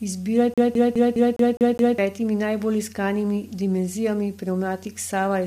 Izbirajte petimi najbolj iskanimi dimenzijami pnevmatik Sava